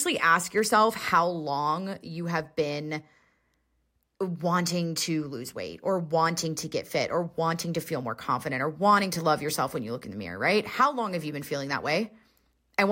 ask yourself how long you have been wanting to lose weight or wanting to get fit or wanting to feel more confident or wanting to love yourself when you look in the mirror, right? How long have you been feeling that way? And